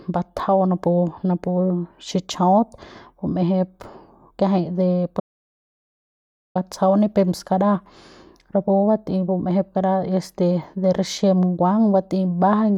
batjau napu napu xichajaut bum'ejep kiajay de batsajau nipem skaraja rapu bat'ey bum'ejep karat es de rixiem nguang bat'ey mbajaiñ